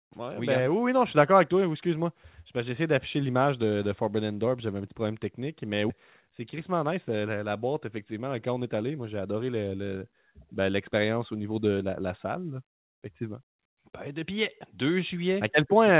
Ben hein. oui, oui, non, je suis d'accord avec toi. Excuse-moi. essayé d'afficher l'image de, Forbidden Door, j'avais un petit problème technique. Mais oui, euh, Chris nice, euh, la, boîte, effectivement. Quand on est allé, moi, j'ai adoré ben, l'expérience au niveau de la, salle, effectivement. Ben, de 2 juillet. À quel point